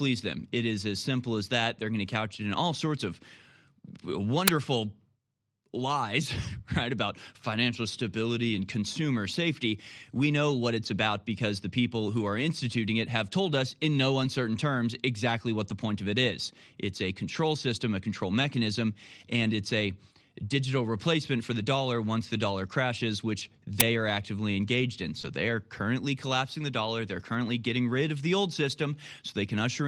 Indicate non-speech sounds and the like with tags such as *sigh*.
them. It is as simple as that. They're going to couch it in all sorts of wonderful lies, *laughs* right, about financial stability and consumer safety. We know what it's about because the people who are instituting it have told us in no uncertain terms exactly what the point of it is. It's a control system, a control mechanism, and it's a digital replacement for the dollar once the dollar crashes, which they are actively engaged in. So they are currently collapsing the dollar. They're currently getting rid of the old system so they can usher